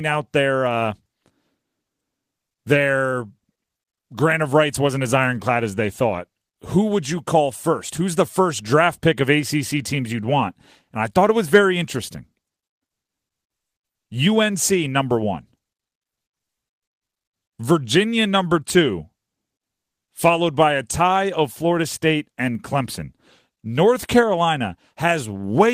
out their uh, their grant of rights wasn't as ironclad as they thought. Who would you call first? Who's the first draft pick of ACC teams you'd want? And I thought it was very interesting. UNC number one, Virginia number two, followed by a tie of Florida State and Clemson. North Carolina has way